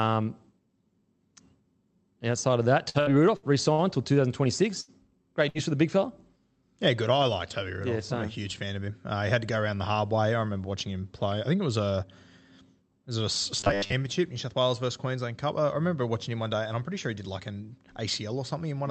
Um, outside of that, Toby Rudolf re-signed till 2026. Great news for the big fella. Yeah, good. I like Toby Rudolf. Yeah, same. I'm a huge fan of him. Uh, he had to go around the hard way. I remember watching him play. I think it was a it was a state championship, New South Wales versus Queensland Cup. I remember watching him one day, and I'm pretty sure he did like an ACL or something in one mm.